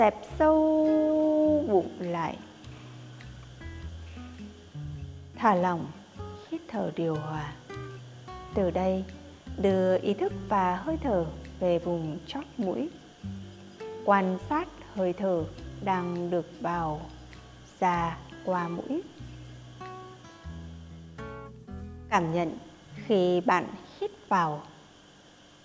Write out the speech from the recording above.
xẹp sâu bụng lại thả lỏng hít thở điều hòa từ đây đưa ý thức và hơi thở về vùng chóp mũi quan sát hơi thở đang được vào ra qua mũi cảm nhận khi bạn hít vào